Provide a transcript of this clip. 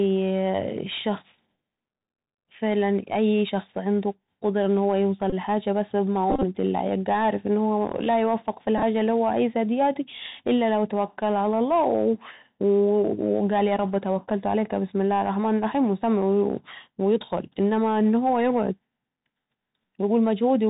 الشخص فعلاً ، اي شخص يقدر للحاجة الي هو عايزها بس بمعونت الله يبقي عارف أنه لا يوفق في للحاجه الي هو عايزها دياتي الا لو توكل على الله و قال يارب توكلت عليك و يسمي الله ويدخل ، انما ان هو يقعد يقول مجهودي و